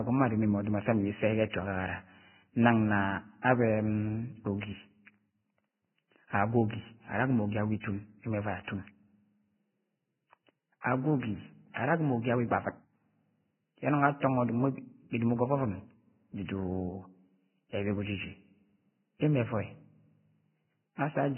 agọm mọ areme ma ọdọm assẹ ma issẹ ga etu agagara nang na abẹ ogi, agwa ogi, ara agọmọ na ogi awa itun yẹ ẹmẹ ẹvoi atun agwa ogi arẹ agọmọ ogi awa igbavɨ yẹ anung atọngọ domo ga ovovum dudu ẹbi ga ujiji yẹ ẹmẹ ẹvoi ashi aji